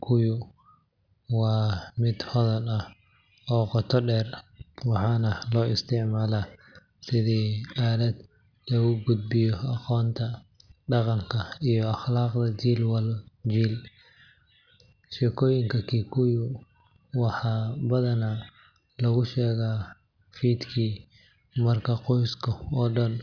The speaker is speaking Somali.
Kikuyu waa mid hodan ah oo qoto dheer, waxaana loo isticmaalaa sidii aalad lagu gudbiyo aqoonta, dhaqanka, iyo akhlaaqda jiilba jiil. Sheekooyinka Kikuyu waxaa badanaa lagu sheegaa fiidkii marka qoyska oo dhan